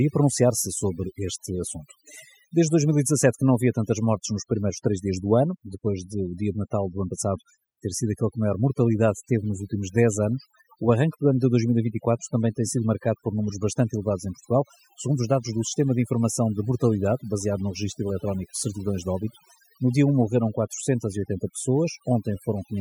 pronunciar-se sobre este assunto. Desde 2017 que não havia tantas mortes nos primeiros três dias do ano, depois do dia de Natal do ano passado ter sido aquele que maior mortalidade teve nos últimos 10 anos, o arranque do ano de 2024 também tem sido marcado por números bastante elevados em Portugal, segundo os dados do Sistema de Informação de Mortalidade, baseado no Registro Eletrónico de Certidões de Óbito. No dia 1 morreram 480 pessoas, ontem foram